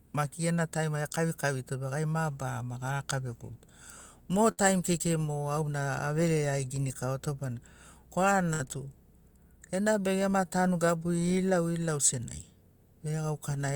maki gena taim ekavikavito bena gai mabarama garaka vegogoto mo taim kekei mo auna averereiagi ginikauato badina korana tu ena be gema tanu gaburi ilauilau senagi veregaukana